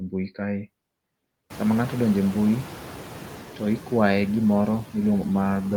mbui kae. Sama ng'ato odonjo e mbui, to ikwaye gimoro miluo ma dho